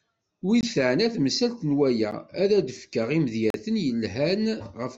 Wid teɛna temsalt n waya ad d-fkeɣ imedyaten yelhan ɣef